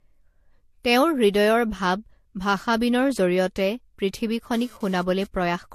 তেওঁৰ হৃদয়ৰ ভাৱ ভাষা বীণৰ জৰিয়তে পৃথিৱীখনিক শুনাবলে প্ৰয়াস